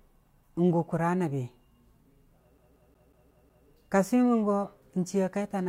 n'gʊ kʊra nəbbi, ka swimən go n'chiiya kaita